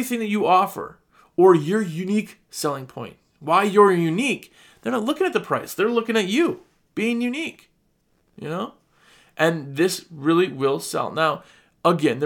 that you offer or your unique selling point, why you're unique, they're not looking at the price. They're looking at you being unique, you know? And this really will sell. Now, again, there